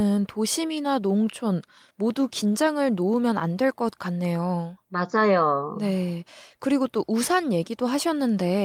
도심이나 농촌 모두 긴장을 놓으면 안 될 것 같네요. 맞아요. 네. 그리고 또 우산 얘기도 하셨는데